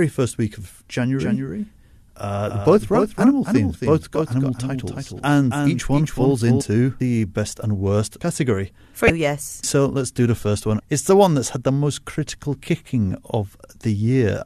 first week of January. Uh, both animal themes, both got animal titles, and each one falls into the best and worst category. For yes. So let's do the first one. It's the one that's had the most critical kicking of the year,